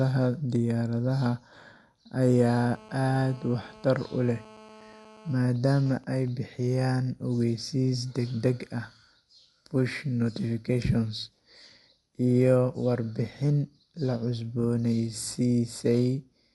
diyaaradaha ayaa aad waxtar u leh, maadaama ay bixiyaan ogeysiisyo degdeg ah push notifications iyo warbixin la cusbooneysiisay.